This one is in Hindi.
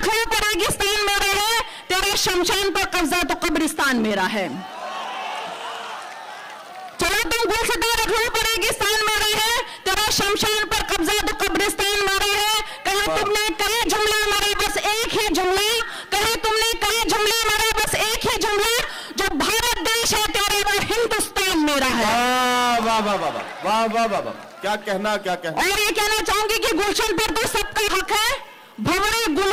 रख लो पर रेगिस्तान मेरा है तेरा शमशान पर कब्जा तो कब्रिस्तान मेरा है क्या कहना क्या कहना और ये कहना चाहूंगी कि गुलशन पर तो सबका हक है भवरे गुल